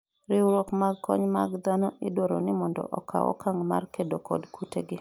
riwruoge mag kony mag dhano idwaro ni mondo okaw okang mar kedo kod kute gi